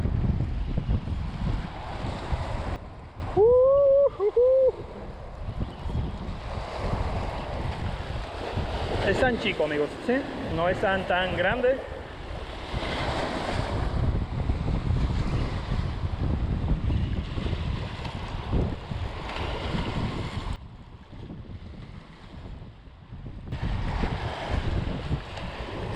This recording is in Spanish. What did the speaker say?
Es tan chico, amigos, No es tan, tan grande.